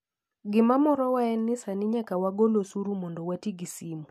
Gima morowa en ni sani nyaka wagol osuru mondo wati gi simo.